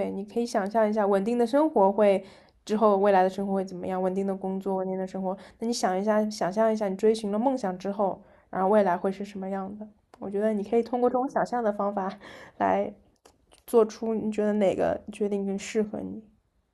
你可以想象一下，稳定的生活会之后未来的生活会怎么样？稳定的工作，稳定的生活。那你想一下，想象一下，你追寻了梦想之后，然后未来会是什么样的？我觉得你可以通过这种想象的方法来做出你觉得哪个决定更适合你。